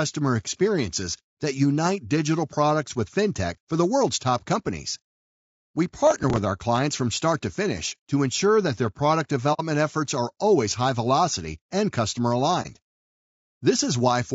customer experiences that unite digital products with fintech for the world's top companies. We partner with our clients from start to finish to ensure that their product development efforts are always high velocity and customer aligned. This is why